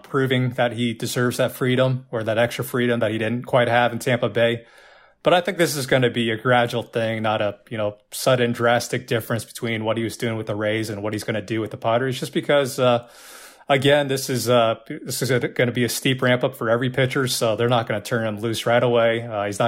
proving that he deserves that freedom or that extra freedom that he didn't quite have in Tampa Bay. But I think this is going to be a gradual thing, not a you know sudden drastic difference between what he was doing with the Rays and what he's going to do with the Padres, just because. Uh, again, this is uh, this is going to be a steep ramp up for every pitcher, so they're not going to turn him loose right away. Uh, he's not